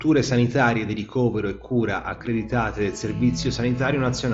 sanitarie di ricovero e cura accreditate del servizio sanitario nazionale.